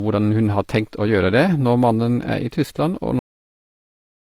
hvordan hun har tenkt å gjøre det når mannen er i Tyskland, og Norge.